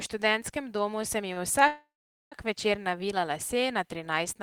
študentskem domu sem ji vsak večer navila lase na trinajst